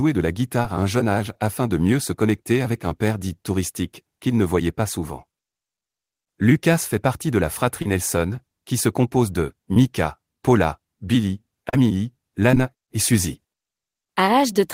jouer de la guitare à un jeune âge afin de mieux se connecter avec un père dit touristique, qu'il ne voyait pas souvent. Lucas fait partie de la fratrie Nelson, qui se compose de Mika, Paula, Billy, Amélie, Lana et Suzy. À l'âge de